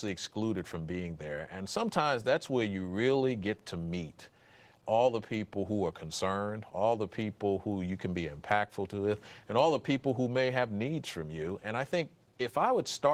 excluded from being there. And sometimes that's where you really get to meet all the people who are concerned, all the people who you can be impactful to, and all the people who may have needs from you. And I think if I would start